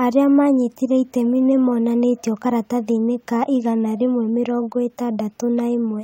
arĩa manyitire itemi nĩ moonanĩtio karatathi-inĩ ka igana rĩmwe mĩrongo ĩtandatũ na ĩmwe